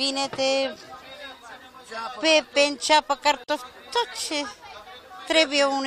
vinete, pepe, înceapă, cartofi, tot ce trebuie unui